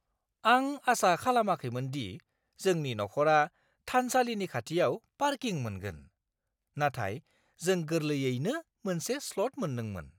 आं आसा खालामाखैमोन दि जोंनि नखरा थानसालिनि खाथियाव पार्किं मोनगोन, नाथाय जों गोरलैयैनो मोनसे स्लट मोनदोंमोन।